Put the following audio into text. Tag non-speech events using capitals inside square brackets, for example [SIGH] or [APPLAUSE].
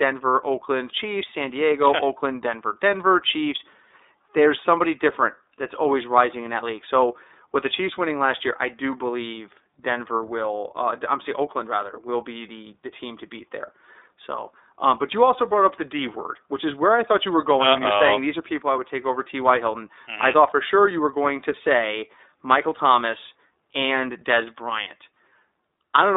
Denver, Oakland, Chiefs, San Diego, [LAUGHS] Oakland, Denver, Denver, Chiefs. There's somebody different that's always rising in that league. So with the Chiefs winning last year, I do believe Denver will. Uh, I'm saying Oakland rather will be the the team to beat there. So, um, but you also brought up the D word, which is where I thought you were going Uh-oh. when you're saying these are people I would take over T.Y. Hilton. Mm-hmm. I thought for sure you were going to say Michael Thomas and Dez Bryant I don't